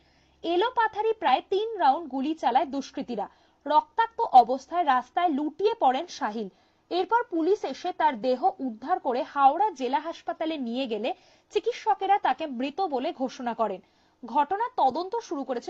এলো পাথারি প্রায় তিন রাউন্ড গুলি চালায় দুষ্কৃতীরা রক্তাক্ত অবস্থায় রাস্তায় লুটিয়ে পড়েন সাহিল এরপর পুলিশ এসে তার দেহ উদ্ধার করে হাওড়া জেলা হাসপাতালে নিয়ে গেলে চিকিৎসকেরা তাকে মৃত বলে ঘোষণা করেন ঘটনা তদন্ত শুরু করেছে